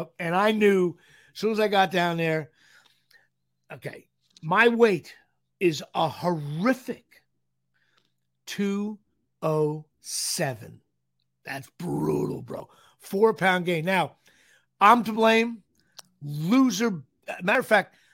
up, and I knew as soon as I got down there, okay, my weight is a horrific two oh seven. That's brutal, bro four pound gain. Now, I'm to blame. Loser. Matter of fact,